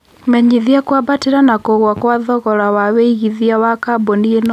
menyĩthĩa kũambatira na kũgũa Kwa thogora wa wĩigĩthĩa wa kambũni ĩno